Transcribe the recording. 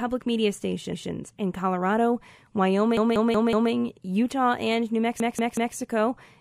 public media stations in Colorado, Wyoming, Utah, and New Mexico,